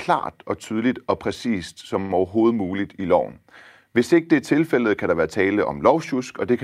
klart og tydeligt og præcist som overhovedet muligt i loven. Hvis ikke det er tilfældet, kan der være tale om lovsjusk, og det kan